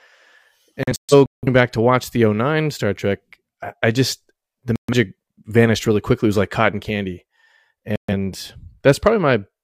And so going back to watch the 09 Star Trek, I, I just, the magic vanished really quickly. It was like cotton candy. And that's probably my